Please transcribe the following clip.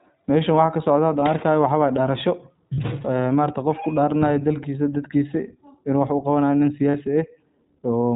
Meshaan waxaa kasocdo o xadaa aan arkayo waa darasho, ee maaragtaa qof kudaranayo dalkisa iyo dadkisa, inu wax u qawanayo nin siyasi eh, o